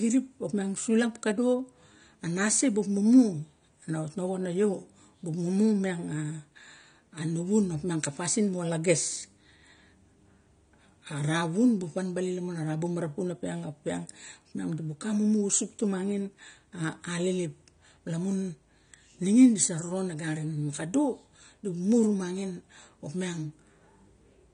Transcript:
nixirip opiang sulap kado anase buk mumu na toxon na io mumu miang a nu wun opiang a pasin moxo lages a ra wun pu pan baling lamun ara bumara pun opiang opiang kibu ku muu sup timangin a alelep lamun ningin disa ron agarin ma xa do di buk mu rumangin opmiang